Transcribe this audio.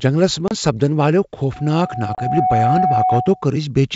جنگلس منز سپدن والیو خوفناک، ناقابل بیان واقعیاتو كٕرِ اسہِ بے